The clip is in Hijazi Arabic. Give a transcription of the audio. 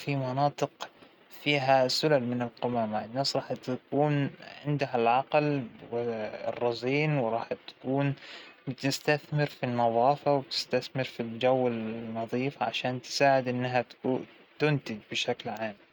مو مو طبقة فقيرة بتلاحظ تاثير الملوثات عليها، لكن الفقر هذا العمل الجاد بى بى بيقضى عليه